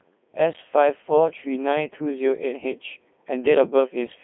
S five four three nine two Zero eight H and Date of birth IS